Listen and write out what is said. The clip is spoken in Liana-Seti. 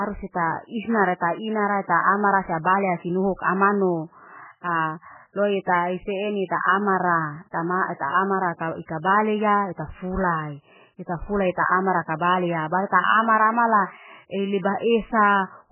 Harus ita isnara ta inara ta amara seyabalai si nuhuk amanu. A loy ta isi enine ta amara, tama ta amara kau ikabalaya ita fulai. Ita fulai ita amara kabalaya. Baru ta amara malaa, eliba esa